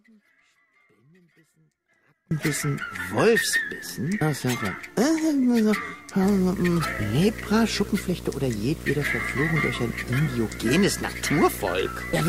Rattenbissen, Wolfsbissen. Lepra, Schuppenflechte oder jedweder verflogen durch ein indiogenes Naturvolk. Wer